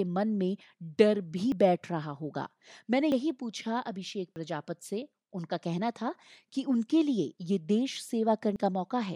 के मन में डर भी बैठ रहा होगा मैंने यही पूछा अभिषेक प्रजापत से उनका कहना था कि उनके लिए ये देश सेवा करने का मौका है